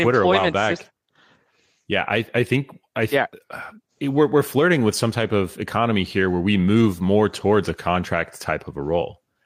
twitter a while back system. yeah i, I think i th- yeah. we're, we're flirting with some type of economy here where we move more towards a contract type of a role